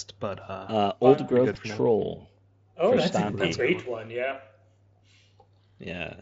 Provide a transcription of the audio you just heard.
but uh, uh old growth troll. Oh, that's a great one. Yeah. Yeah